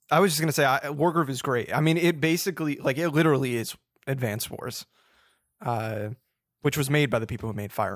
I was just gonna say, I, Wargroove is great. I mean, it basically like it literally is Advance Wars, uh, which was made by the people who made Fire